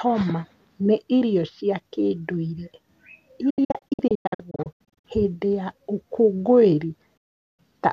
choma nĩ irio cia kĩndũire iria irĩyagũo hĩndĩ ya ũkũngũĩri ta